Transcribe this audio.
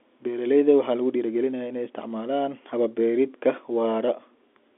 Beeralayda waxaa lagu dhiirigelinayaa in ay isticmaalaan habab beereedka waara.